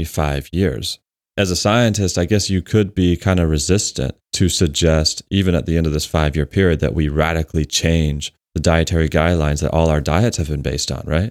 five years. As a scientist, I guess you could be kind of resistant to suggest, even at the end of this five year period, that we radically change the dietary guidelines that all our diets have been based on, right?